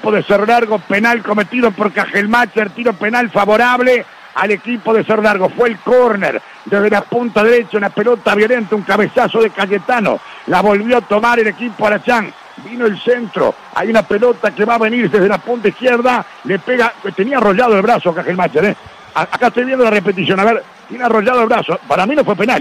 de Cerro Largo, penal cometido por Cajelmacher, tiro penal favorable al equipo de Cerro Largo. Fue el córner desde la punta derecha, una pelota violenta, un cabezazo de Cayetano. La volvió a tomar el equipo Arachán. Vino el centro, hay una pelota que va a venir desde la punta izquierda, le pega, tenía arrollado el brazo Cajelmacher, ¿eh? Acá estoy viendo la repetición, a ver, tiene arrollado el brazo, para mí no fue penal,